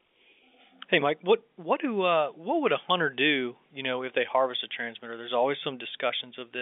Hey, Mike, what what do uh, what would a hunter do? You know, if they harvest a transmitter, there's always some discussions of